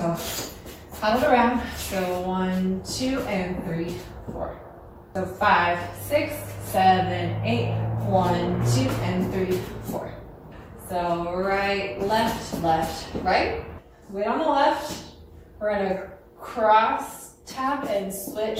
So paddled around. Go one, two, and three, four. So five, six, seven, eight, one, two, and three, four. So right, left, left, right. Weight on the left. We're gonna cross tap and switch